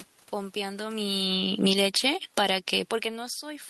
pompeando mi, mi leche para que, porque no soy